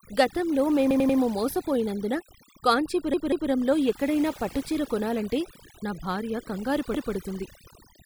గతంలో మేము మోసపోయినందున కాంచీపురంలో ఎక్కడైనా పట్టు చీర కొనాలంటే నా భార్య కంగారుపడుతుంది.